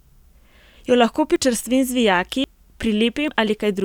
Jo lahko pričvrstim z vijaki, prilepim ali kaj